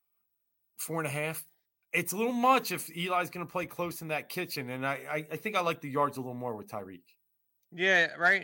four and a half, it's a little much if Eli's going to play close in that kitchen. And I, I, think I like the yards a little more with Tyreek. Yeah, right